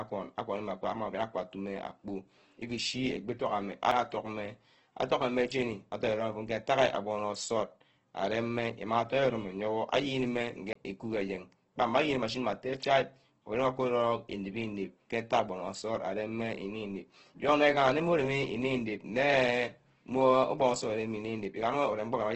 awon amang oven wo aton mme agpor ishi egbe ìduck amme. athok mme. athok mme jeni nge adorn îromwor întack enh abonor nsort aremᛌme adorn îromrome íyewor ayenímme ìnga îku ke ayen kpama ayení ímme atte chai kakorock ìnep-ínep. mme ntack abonor însort areme înem-nem igodono amah remî inep-inep mme aborno îsort arem mma înep-inep igaha arem îsort